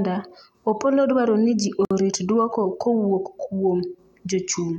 :Opolo dwaro ni jii orit duoko kowuok kuom jochung'